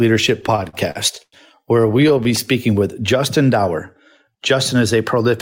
Leadership Podcast, where we will be speaking with Justin Dauer. Justin is a prolific